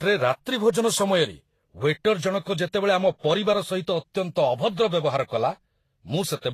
ରାତ୍ରିଭୋଜନ ସମୟରେ ୱେଟର୍‌ଜଣକ ଯେତେବେଳେ ଆମ ପରିବାର ସହିତ ଅତ୍ୟନ୍ତ ଅଭଦ୍ର ବ୍ୟବହାର କଲା, ମୁଁ ସେତେବେଳେ